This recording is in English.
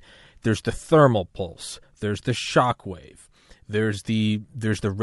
there's the thermal pulse, there's the shock wave, there's the there's the